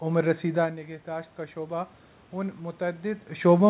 عمر رسیدہ نگہداشت کا شعبہ ان متعدد شعبوں